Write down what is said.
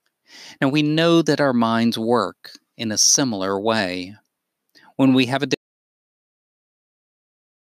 And we know that our minds work in a similar way. When we have a